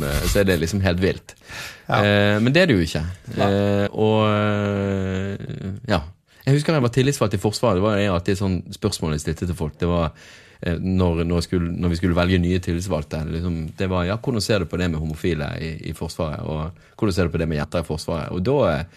uh, så er det liksom helt vilt. Ja. Uh, men det er det jo ikke. og ja. Jeg husker jeg var tillitsvalgt i Forsvaret. Det var det alltid sånn spørsmål jeg stilte til folk. Det var Eh, når, når, skulle, når, vi skulle velge nye tillitsvalgte. Liksom, det var ja, hvordan ser du på det med homofile i, i, Forsvaret, og hvordan ser du på det med jenter i Forsvaret? Og da